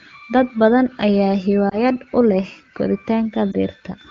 Dad badan ayaa hiwaayad u leh koritaanka dhirta.